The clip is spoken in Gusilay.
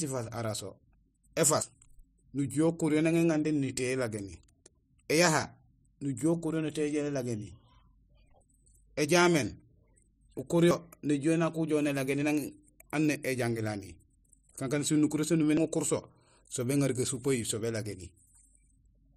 sifaas araso. Ēfaas nujuhé ukur yo nang éŋandéni nétéyul élagéni, éyaha nujuhé ukur yo nétéy jo élagéni, éjaméén ukur yo, néjuhé nak ujoow nélagéni nang aan néjangilani. Kankaan sinukuréén sa numiré nang ukur so, so béŋaar gasupehi so bélagéni.